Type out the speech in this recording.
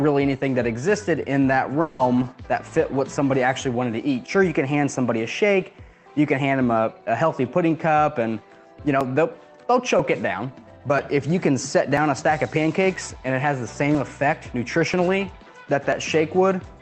really anything that existed in that realm that fit what somebody actually wanted to eat. Sure, you can hand somebody a shake, you can hand them a, a healthy pudding cup and you know, they'll, they'll choke it down. But if you can set down a stack of pancakes and it has the same effect nutritionally that that shake would,